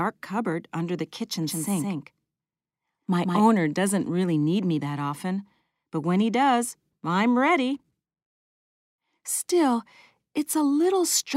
cupboard under the kitchen sink. My owner doesn't really need me that often, but when he does, I'm ready. Still, it's a little